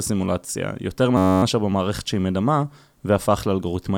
הסימולציה, יותר מאשר במערכת שהיא מדמה, והפך לאלגוריתמאי